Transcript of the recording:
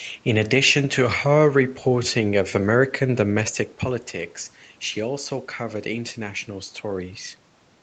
In addition to her reporting of American domestic politics, she also covered international stories.